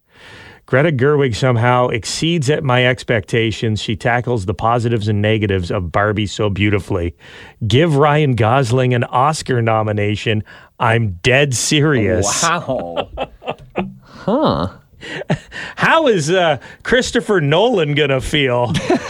Greta Gerwig somehow exceeds at my expectations. She tackles the positives and negatives of Barbie so beautifully. Give Ryan Gosling an Oscar nomination. I'm dead serious. Wow. huh. how is uh, Christopher Nolan gonna feel